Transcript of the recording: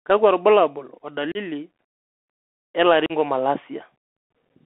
kakwa irbulabol o dalili e Laryngomalacia?